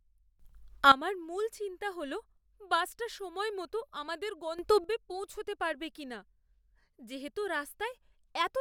আমার মূল চিন্তা হল বাসটা সময়মত আমাদের গন্তব্যে পৌঁছাতে পারবে কিনা যেহেতু রাস্তায় এতো